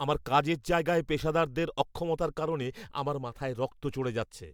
আমার কাজের জায়গায় পেশাদারদের অক্ষমতার কারণে আমার মাথায় রক্ত চড়ে যাচ্ছে!